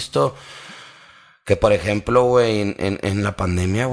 visto que, por ejemplo, güey, en, la pandemia,